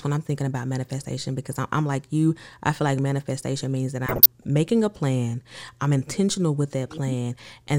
when I'm thinking about manifestation because I'm, I'm, like you. I feel like manifestation means that I'm making a plan, I'm intentional with that mm-hmm. plan, and